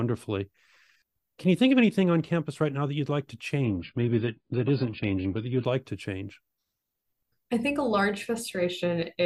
wonderfully. Can you think of anything on campus right now that you'd like to change? Maybe that that isn't changing, but that you'd like to change. I think a large frustration